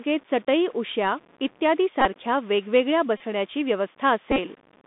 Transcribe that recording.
जागेत चटईउश्या इत्यादी सारख्या वेगवेगळ्या बसण्याची व्यवस्था असेल.